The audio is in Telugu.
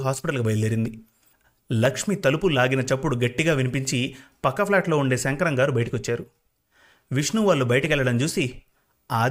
హాస్పిటల్కి బయలుదేరింది లక్ష్మి తలుపు లాగిన చప్పుడు గట్టిగా వినిపించి పక్క ఫ్లాట్లో ఉండే శంకరం గారు బయటకొచ్చారు విష్ణు వాళ్ళు బయటకెళ్ళడం చూసి